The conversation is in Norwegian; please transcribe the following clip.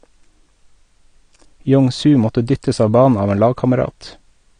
Yong-su måtte dyttes av banen av en lagkamerat.